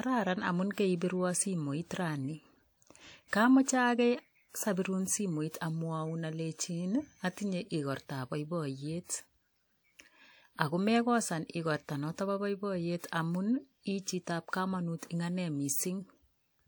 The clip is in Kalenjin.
Kararan amun kaibirwon simoit rani komochage sobirun simoit amwaun alenjin atinye ogortab boiboiyet akomekosan igorta notok boiboiyet amun ichitab komonut eng' ane mising.